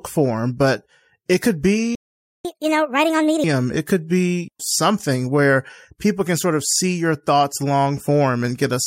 form, but it could be, you know, writing on medium. It could be something where people can sort of see your thoughts long form and get a